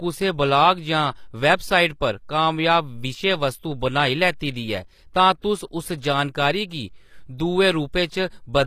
कुसै ब्लाग जां वैबसाइट पर कामयाब विशे-वस्तु बनाई लैत्ती दी ऐ, तां तुस उस जानकारी गी दुए रूपै च